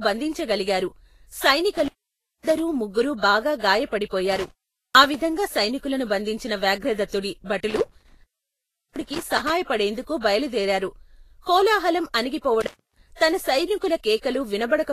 బంధించగలిగారు సైనికులలో ముగ్గురు బాగా గాయపడిపోయారు ఆవిధంగా సైనికులను బంధించిన వ్యాఘ్రదత్తుడి భటులు సహాయపడేందుకు బయలుదేరారు కోలాహలం అణగిపోవటం తన సైనికుల కేకలు వినబడకపోవటం